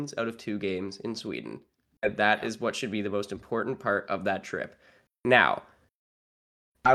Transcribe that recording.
out of two games in Sweden. And that is what should be the most important part of that trip. Now, I